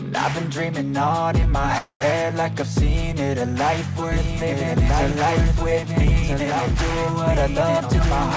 I've been dreaming on in my head like I've seen it A life worth living is a life with meaning I'll do what I love till my heart.